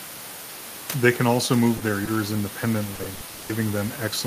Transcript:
They can also move their ears independently, giving them excellent